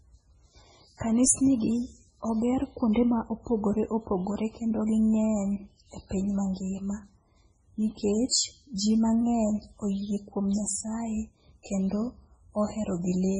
Kanisnigi oger kuonde ma opogore opogore kendo ging'eny e piny mangima nikech ji mang'eny oyie kuom Nyasaye kendo ohero dhi